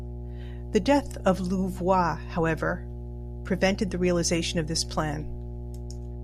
The death of Louvois, however, prevented the realization of this plan.